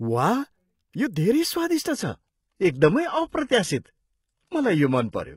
वाह! यो धेरै स्वादिष्ट छ, एकदमै अप्रत्याशित। मलाई यो मन पऱ्यो।